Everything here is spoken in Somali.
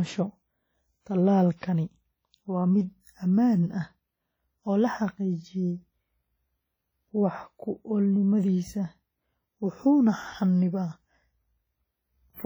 dhimasho. Tallalkani waa mid ammaan ah, oo la xaqiijiyay wax-ku-oolnimadiisa, wuxuuna xannibaa